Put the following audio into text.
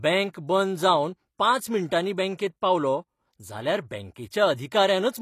bank बंद जावन पांच मिण्टांनी बँकेंत पावलों जाल्यार बँकेच्या अधिकाऱ्यानच